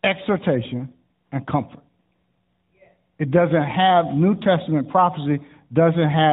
exhortation, and comfort. It doesn't have, New Testament prophecy doesn't have